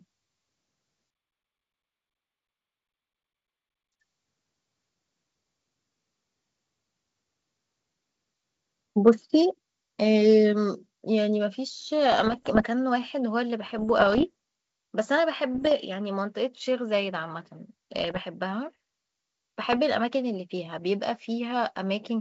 بصي أم، يعني مفيش أماك... مكان واحد هو اللي بحبه قوي بس انا بحب يعني منطقه شيخ زايد عامه أه، بحبها بحب الاماكن اللي فيها بيبقى فيها اماكن